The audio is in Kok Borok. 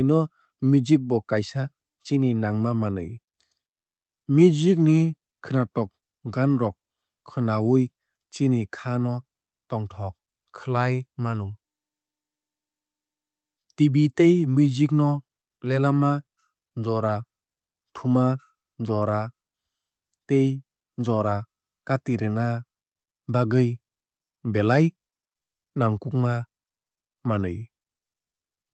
no music bo kaisa chini nangma manwui. Music ni khwnatok gaan rok khwnawui chini kha no tonthok khlai mano. Tv tei music no lelama jora thuma jora tei jora katirwna bagwui belai nangkukma manwui.